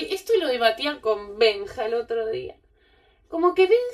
esto lo debatía con Benja el otro día. Como que Benja